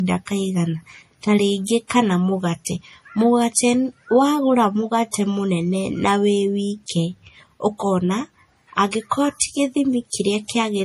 kaigana. Ta rĩngĩ kana mũgate, mũgate wagũra mũgate mũnene na wĩ wike, ũkona angĩkorwo ti gĩthimi kĩrĩa kĩagĩrĩire